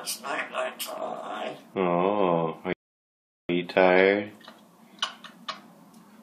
night time. oh, are you tired?